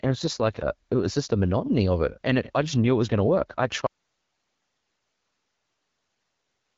was just like a, it was just a monotony of it, and it, I just knew it was going to work. I trusted thirteen,